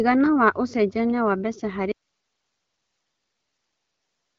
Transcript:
mũigana wa ũcejanĩa wa mbeca harĩ